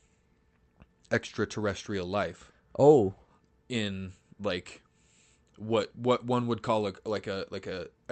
extraterrestrial life. Oh, in like what what one would call a like a like a